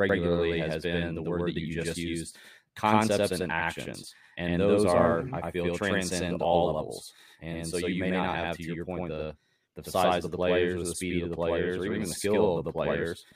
regularly has been the word that you just used concepts and actions and those are mm-hmm. i feel transcend all levels and so you may not have to your point the the size of the players or the speed of the players or even the skill of the players